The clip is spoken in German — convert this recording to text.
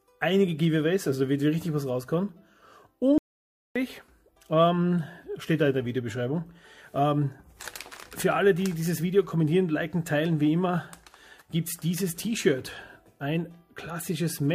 einige Giveaways, also da wird richtig was rauskommen. Und zusätzlich ähm, steht da in der Videobeschreibung. Ähm, für alle, die dieses Video kommentieren, liken, teilen, wie immer, gibt es dieses T-Shirt. Ein klassisches